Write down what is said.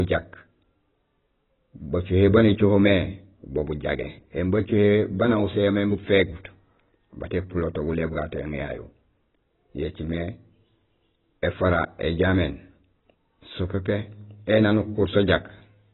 jak, bacohowé baan écoho mé bo bujagé éni bacohohé baa usin yo mé bufégut bat épulo to gulé bugato yang yayu yo écimé éfara, éjaméén so pépé éni aan ukuur so jak